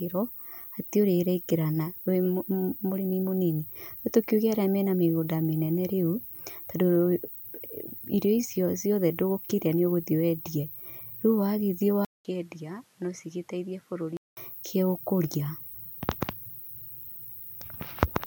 hatirĩ ũrĩa iraingĩrana wĩ mũrĩmi mũnini. Nĩ tũkiuge arĩa mena mĩgũnda mĩnene rĩu tondũ irio icio ciothe ndũgũkĩrĩa nĩ ũgũthiĩ wendie. Rĩu wagĩthiĩ wakĩendia nocigĩteithie bururi kĩ ũkũria.